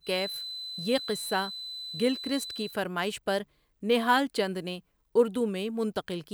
بہرکیف یہ قصہ گل کرسٹ کی فرمایش پر نہال چند نے اردو میں منتقل